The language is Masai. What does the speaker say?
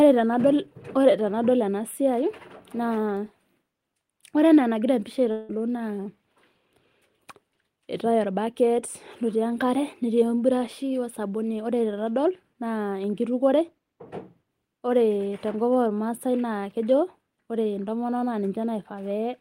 Ore tenadol enasiai, naa ore enaa nagira empisha aitodolu naa, eetae orbaket lotii enkare, netii eburashi osabuni. Ore tenadol, naa enkitukore. Ore tenkop ormaasai na kejo ore intomonok na ninche naifaa pe